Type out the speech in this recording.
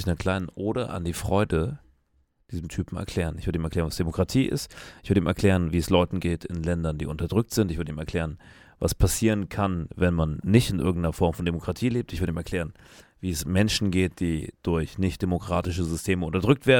ich einer kleinen Ode an die Freude diesem Typen erklären. Ich würde ihm erklären, was Demokratie ist. Ich würde ihm erklären, wie es Leuten geht in Ländern, die unterdrückt sind. Ich würde ihm erklären, was passieren kann, wenn man nicht in irgendeiner Form von Demokratie lebt. Ich würde ihm erklären, wie es Menschen geht, die durch nicht demokratische Systeme unterdrückt